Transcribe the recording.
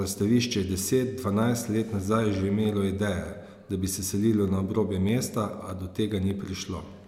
Razstavišče je deset, dvanajst let nazaj že imelo ideje, da bi se selilo na obrobje mesta, a do tega ni prišlo.